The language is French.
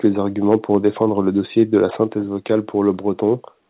arguments pour défendre le dossier de la synthèse vocale pour le breton,